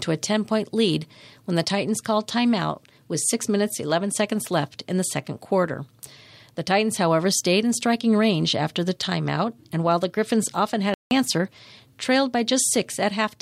a 10 point lead when the Titans called timeout with 6 minutes 11 seconds left in the second quarter. The Titans, however, stayed in striking range after the timeout, and while the Griffins often had answer, trailed by just six at